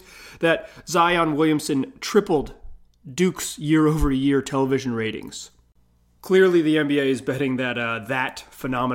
That Zion Williamson tripled Duke's year-over-year television ratings. Clearly, the NBA is betting that uh, that phenomena